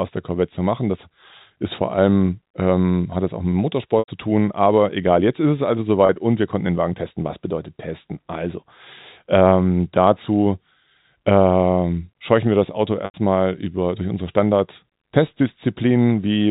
aus der Corvette zu machen. Das ist vor allem, ähm, hat das auch mit Motorsport zu tun, aber egal, jetzt ist es also soweit und wir konnten den Wagen testen. Was bedeutet testen? Also, ähm, dazu äh, scheuchen wir das Auto erstmal über, durch unsere Standard- Testdisziplinen wie